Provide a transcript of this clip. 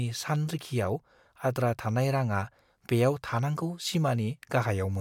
सानरिखिआव आद्रा थानाय रांआ बेयाव थानांगौ सिमानि गाहायावमोन।